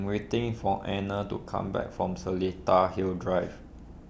waiting for Anner to come back from Seletar Hills Drive